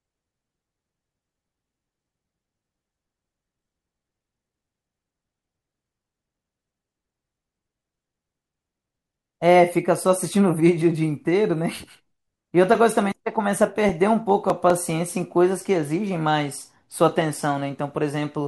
É, fica só assistindo o vídeo o dia inteiro, né? E outra coisa também, você começa a perder um pouco a paciência em coisas que exigem mais sua atenção, né? Então, por exemplo,